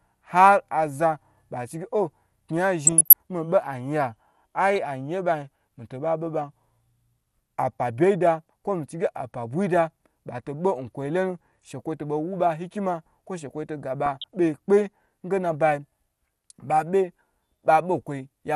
aza ba chi ge oh kni ya zhin mi be ayin ye ha ayi ayin ye ba yin mi to bo ba be ban apabe yi da kwo apa buyi da to bei be nkwo lonu kwo mi chi gu she kwo to bei wu be hikima kwo shekwo to ga ba ba ye kpe nge na ba yi ba be nkwo yi